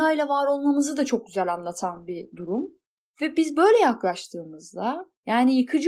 dünyayla var olmamızı da çok güzel anlatan bir durum. Ve biz böyle yaklaştığımızda yani yıkıcı